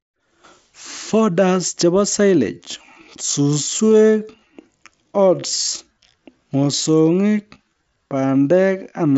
Fodders chebo silage:Suswek, oats, mosongik, bandek